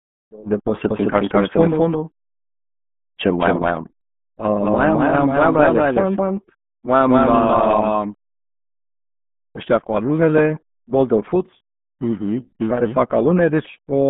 unde poți să-ți încarci telefonul ce mai am? Uh, mai am, mai am, mai am la elefant, mai am la ăștia cu alunele, Golden Foods, uh-huh, uh-huh. care mhm. fac alune, deci um,